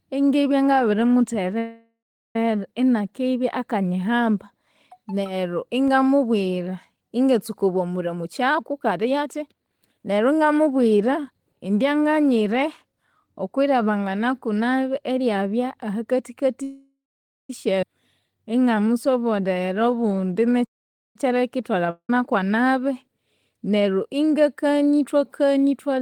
Ingibya ngabirimutherera inakibya akanyihamba, neru ingamubwira, ingatsuka bwamuramukyaku ngali yathi, neryo ingamubwira indi anganyire okwilhabanganaku nabi eryaba ahakathikathi syethu, ingamusoborera obundi nekyaleka ithwalhabanganaku nabi. Neryo ingakania ithwakania ithwalebya